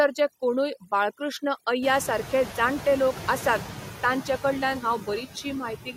जे कोणूय बाळकृष्ण अय्या सारके जाण्टे लोक आसात तांचे कडल्यान हांव बरीचशी म्हायती